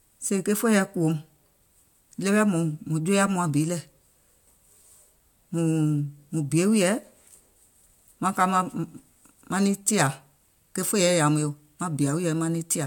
Sèè ke fòìɛ kùwòùm e ɗeweɛ̀ mùŋ joyà muàŋ bi lɛ̀, mùŋ bie wùìyèɛ maŋ ka maŋ niŋ tìà, ke fòìɛ yȧùm yòò, maŋ bìȧ wùìyèɛ maŋ niŋ tìà,